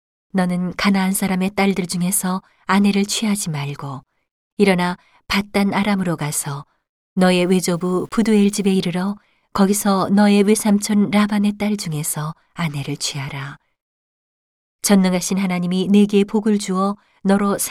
너는 가나안 사람의 딸들 중에서 아내를 취하지 말고 일어나 밧단 아람으로 가서 너의 외조부 부두엘 집에 이르러 거기서 너의 외삼촌 라반의 딸 중에서 아내를 취하라. 전능하신 하나님이 내게 복을 주어 너로